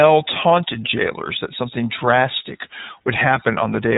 taunted jailers that something drastic would happen on the day